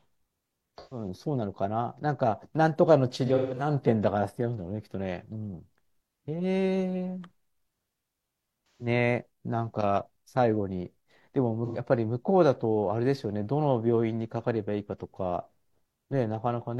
そうなのかな。なんか、なんとかの治療は何点だからってやるんだろうね、きっとね。うん。へえ。ねえ。なんか、最後に。でも、むやっぱり向こうだと、あれですよね。どの病院にかかればいいかとか、ねえ、なかなか